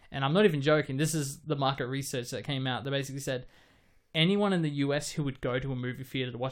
and I'm not even joking, this is the market research that came out. They basically said anyone in the US who would go to a movie theater to watch